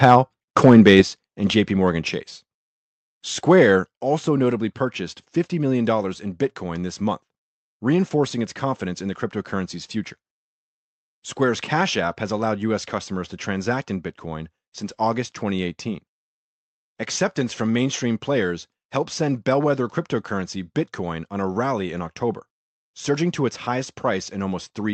Coinbase, and JPMorgan Chase. Square also notably purchased $50 million in Bitcoin this month, reinforcing its confidence in the cryptocurrency's future. Square's Cash App has allowed U.S. customers to transact in Bitcoin since August 2018. Acceptance from mainstream players helped send bellwether cryptocurrency Bitcoin on a rally in October, surging to its highest price in almost three